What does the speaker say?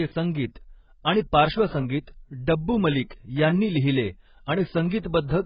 संगीत आणि पार्श्वसंगीत डब्बू मलिक यांनी लिहिले आणि संगीतबद्ध